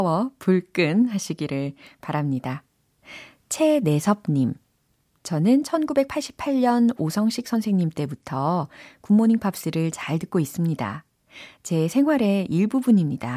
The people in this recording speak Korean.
파워 불끈 하시기를 바랍니다. 최내섭님. 저는 1988년 오성식 선생님 때부터 굿모닝 팝스를 잘 듣고 있습니다. 제 생활의 일부분입니다.